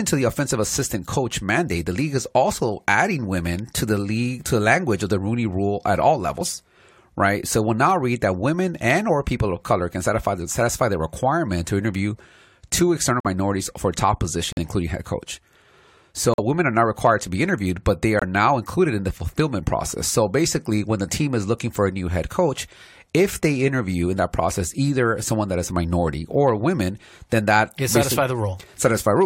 to the offensive assistant coach mandate, the league is also adding women to the league to the language of the Rooney Rule at all levels. Right, so we'll now read that women and or people of color can satisfy the, satisfy the requirement to interview two external minorities for a top position, including head coach. So women are not required to be interviewed, but they are now included in the fulfillment process. So basically, when the team is looking for a new head coach, if they interview in that process either someone that is a minority or women, then that you satisfy the rule. Satisfy rule.